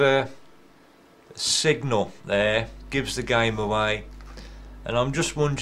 a signal there, gives the game away. And I'm just wondering